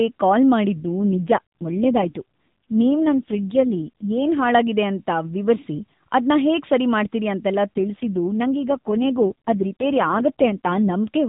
ಕಾಲ್ ಮಾಡಿದ್ದು ನಿಜ್ಜ ಒಳ್ಳೆದಾಯ್ತು - ನೀವ್‌ ನನ್‌ ಫ್ರಿಡ್ಜಲ್ಲಿ ಏನ್‌ ಹಾಳಾಗಿದೆ ಅಂತ ವಿವರ್ಸಿ ಅದ್ನ ಹೇಗ್‌ ಸರಿ ಮಾಡ್ತೀರಿ ಅಂತೆಲ್ಲ ತಿಳ್ಸಿದ್ದು ನಂಗೀಗ ಕೊನೆಗೂ ಅದ್ ರಿಪೇರಿ ಆಗತ್ತೆ‌ ಅಂತ ನಂಬ್ಕೆ